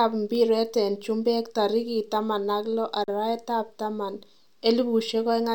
ab mpiret en chumbek tarikit